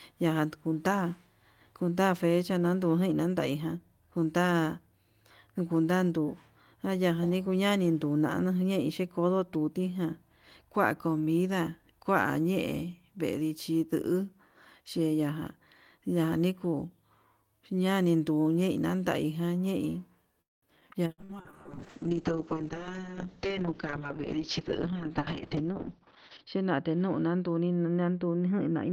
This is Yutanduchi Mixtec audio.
Ya'a kunda kunda fecha nakujain najain yan kunda, ndukutan nduu najani unyani ndun uñaña ña'í xhekodo tutijan, kua comida kua ñe'e vedii chiduu xhiña ñani kuu ñanindunnei nandai ñanei ñakuan nitu kuenta tenu kava'a, vedii chindujan kua detiduu chena tenun nanduni naduni naina